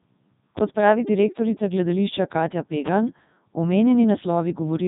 Kot pravi direktorica gledališča Katja Pegan, omenjeni naslovi govorijo